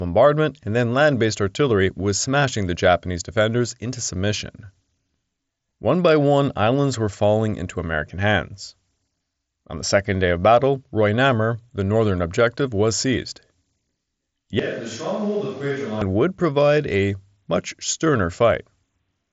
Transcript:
bombardment, and then land based artillery was smashing the Japanese defenders into submission. One by one, islands were falling into American hands. On the second day of battle, Namur, the northern objective, was seized. Yet the stronghold of Kwajalein would provide a much sterner fight.